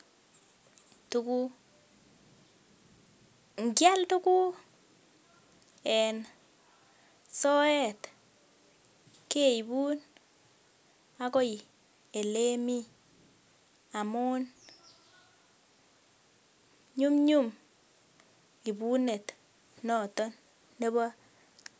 tuguk ngial tuguk en soet keibun akoi elemii amun nyumnyum ibunet noton nebo